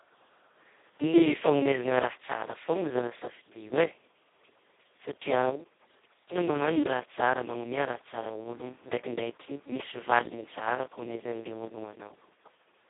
Ny fanomezana raha tsara fôgno zala safidio e, satria o ana magnano raha tsara magnome raha tsara ologno ndrekindreky misy valigny tsara koa mezanle ologno anao.